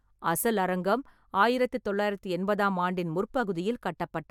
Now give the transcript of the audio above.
அசல் அரங்கம் ஆயிரத்து தொள்ளாயிரத்து எண்பதாம் ஆண்டின் முற்பகுதியில் கட்டப்பட்டது.